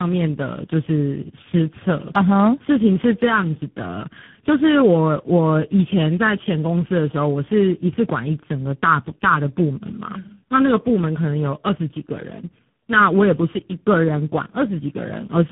面的就是失策。事情是这样子的，就是我我以前在前公司的时候，我是一次管一整个大大的部门嘛。那那个部门可能有二十几个人，那我也不是一个人管二十几个人，而